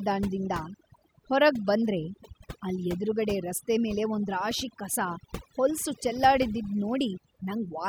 ನಿಲ್ದಾಣ್ದಿಂದ ಹೊರಗ್‌ ಬಂದ್ರೆ ಅಲ್ಲ್‌ ಎದ್ರುಗಡೆ ರಸ್ತೆ ಮೇಲೆ ಒಂದ್ರಾಶಿ ಕಸ, ಹೊಲ್ಸು ಚೆಲ್ಲಾಡಿದ್ದಿದ್ ನೋಡಿ ನಂಗ್‌